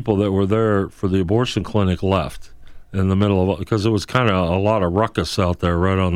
that were there for the abortion clinic left in the middle of because it was kind of a lot of ruckus out there right on